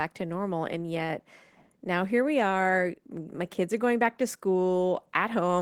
back to normal. And yet, now here we are. My kids are going back to school at home,